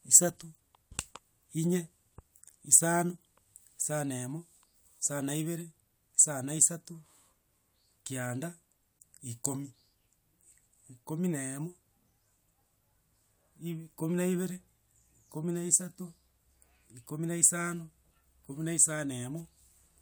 isato, inye, isano, isano na emo, isano na ibere, isano na isato, kianda, ikomi. Ikomi na emo, ibe ikomi na ibere, ikomi na isato, ikomo na isano, ikomi na isano na emo,